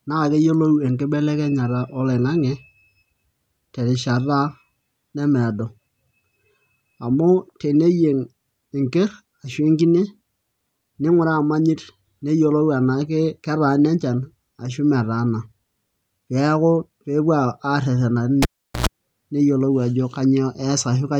naa keyiolo enkibelekenyata oloing'ang'e terishata nemeedo amu teneyieng' enkine ashu enkerr ninguraa imanyit ninguraa enaa ketaana enchan enaa metaana neeku pee epuo aarrerena neyiolou ajo kanyioo ees ashu